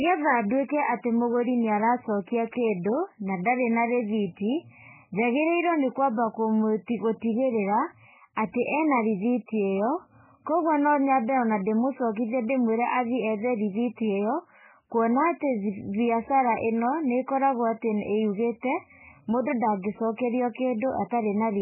Nĩgetha ndwĩke atĩ mũgũri nĩaracokia kĩndũ, na ndarĩ na rithiti, njagĩrĩirwo nĩ kwamba kũmwĩti, gũtigĩrĩra atĩ ena rithiti ĩyo, koguo ona nonyambe ndĩmũcokithie ndĩmwĩre athi ethe rithiti ĩyo, kuona atĩ thi biacara ĩno nĩkoragwo atĩ yugĩte, mũndũ ndangĩcokerio kĩndũ atarĩ na